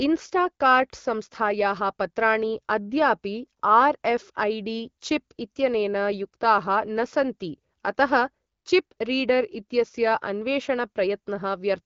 Instacart संस्थायाः पत्राणि अद्यापि आर्.एऴ्.ऐ.डि. चिप् इत्यनेन युक्ताः न सन्ति, अतः चिप् रीडर् इत्यस्य अन्वेषण प्रयत्नः